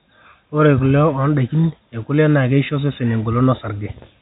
ore kule ondaikin ekule naa keisho osesen engolon orsage